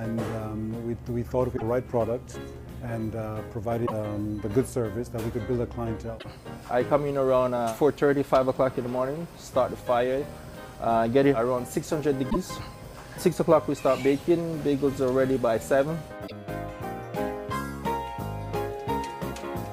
And um, we, we thought if the right product and uh, provided um, the good service that we could build a clientele. I come in around uh, 4.30, 5 o'clock in the morning, start the fire, uh, get it around 600 degrees, 6 o'clock we start baking, bagels are ready by 7.